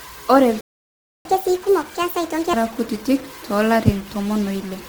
ore irkesii kumok keasa toonkera kutitik toolarin tomon oile.